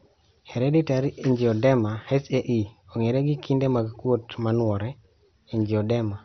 Hereditary angioedema (HAE) ong'ere gi kinde mag kuot manuore(angioedema)